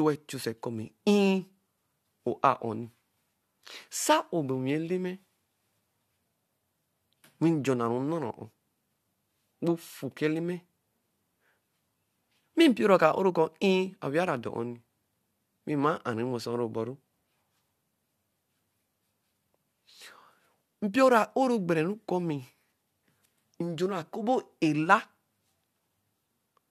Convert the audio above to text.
chusɛ kɔ err o-a o-oni. Se a-o bɛ onwi Eleme. wi njunaru nnara-on o-on, wẹ ofu eka Eleme, mi mpio ra ka aro kɔ awiara dɔ ɔ-ɔni wi mba aru eweseru ɔbɔru. Mpiora a-oro gbereru kɔ mi nju ra akempio e-la.